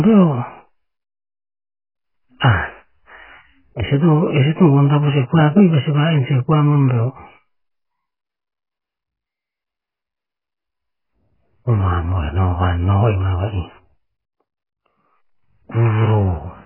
peo, e se to'e se to gon tavus e kua peo pasi va'en me si e kua mon peo. A mamoih novan no en ma va'i, kuroh,